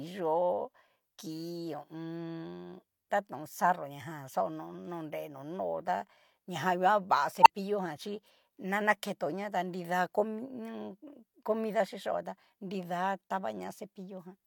yo'ó ki ho o on. taton sarro ñajan xaono no nre no nó'o ta ñajan nguan va cepillo han chí nanaketoña ta nrida co hu nio comida chichaojan tá nrida taba ña cepillo ján.